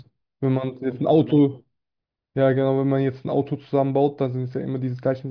Wenn man jetzt ein Auto, ja genau, wenn man jetzt ein Auto zusammenbaut, dann sind es ja immer diese gleichen